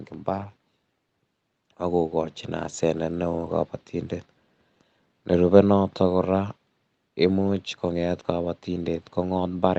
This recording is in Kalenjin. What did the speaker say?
eng imbar akokochi asenet neoo kabotindet, nerube notok kora ka imuch konget kabotindet kongot mbaret